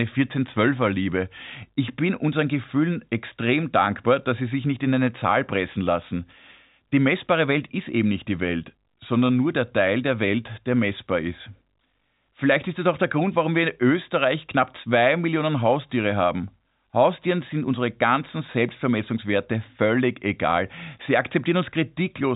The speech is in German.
14-12er Liebe. Ich bin unseren Gefühlen extrem dankbar, dass sie sich nicht in eine Zahl pressen lassen. Die messbare Welt ist eben nicht die Welt, sondern nur der Teil der Welt, der messbar ist. Vielleicht ist das auch der Grund, warum wir in Österreich knapp 2 Millionen Haustiere haben. Haustieren sind unsere ganzen Selbstvermessungswerte völlig egal. Sie akzeptieren uns kritiklos,